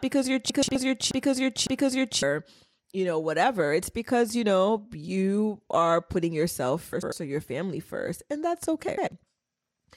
you're, you know, whatever. It's because, you know, you are putting yourself first or your family first, and that's okay.